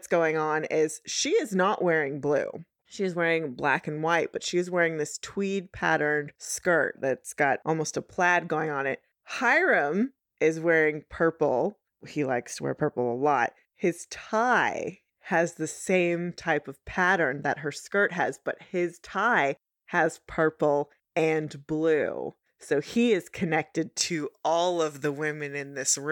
going on is she is not wearing blue. She is wearing black and white, but she is wearing this tweed patterned skirt that's got almost a plaid going on it. Hiram is wearing purple. He likes to wear purple a lot. His tie has the same type of pattern that her skirt has, but his tie has purple and blue. So he is connected to all of the women in this